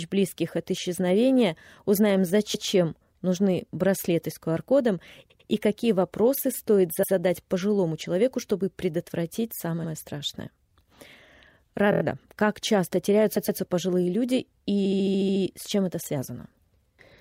близких от исчезновения, узнаем, зачем нужны браслеты с QR-кодом и какие вопросы стоит задать пожилому человеку, чтобы предотвратить самое страшное. Рада, как часто теряются пожилые люди и с чем это связано?